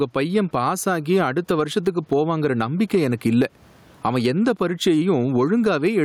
பையன் பாஸ் ஆகி அடுத்த வருஷத்துக்கு போவாங்கற நம்பிக்கை எனக்கு இல்ல, அவன் எந்த பரீட்சையையும் ஒழுங்காவே